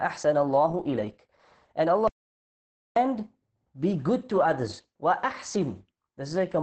ahsan Allahu ilayk. And Allah and be good to others. Wa ahsin. This is a